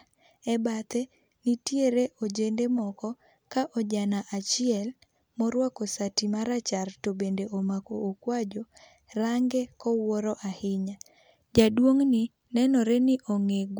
E bathe nitiere ojende moko ka ojana achiel morwako sati marachar to bende omako okwajo range kowuoro ahinya. Jaduong'ni nenore ni ong'e